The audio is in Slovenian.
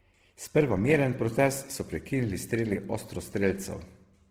Sprva miren protest so prekinili streli ostrostrelcev.